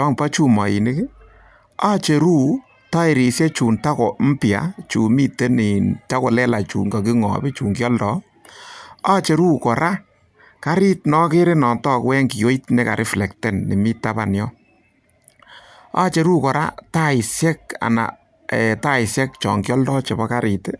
chombo chumoinik acheru tairishek chun tago mpya chun miten takolelach chun koging'op chun kioldo, acheru kora karit ne ogere non togu en kioit nekareflecten ni mi taban yon acheru kora taishek ana taishek chon kioldo chebo karit